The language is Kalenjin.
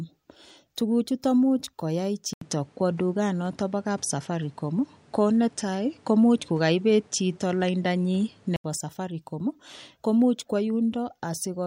tuguchuto muuch koyai chito kwo tuganiloto bo kapsafaricom ko netai ko imuuch kukaibet chito laindanyi nebo safaricom ko muuch kwo yundo asikobit